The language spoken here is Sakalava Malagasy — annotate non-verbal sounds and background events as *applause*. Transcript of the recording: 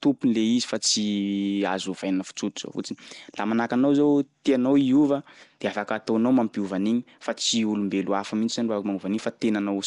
tompony le izy fa tsy *hesitation* azo ovaina f- tsotr'izao fotsiny, laha manahaka anao zao tianao hiova de afaka ataonao mampiova an'igny fa tsy olombelo hafa mihitsy zany no afaky manova an'iny fa tenanao